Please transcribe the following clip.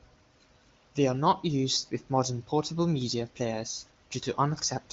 They are not used with modern portable media players due to unacceptable